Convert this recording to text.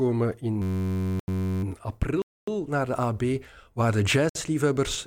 komen in april naar de AB, waar de jazzliefhebbers